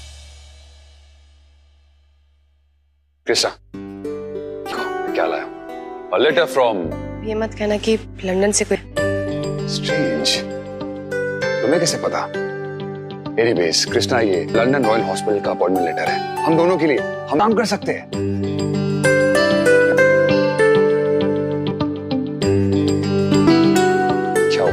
कृष्णा देखो क्या लाया हूँ लेटर फ्रॉम ये मत कहना कि लंदन से कोई है स्ट्रेंज तुम्हें कैसे पता एनीवेज कृष्णा ये लंदन रॉयल हॉस्पिटल का अपॉइंटमेंट लेटर है हम दोनों के लिए हम काम कर सकते हैं